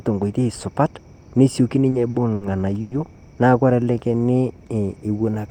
tenkoitoi supat nesioki ninye aibung ilng'anayio, naa kore olekene ewuen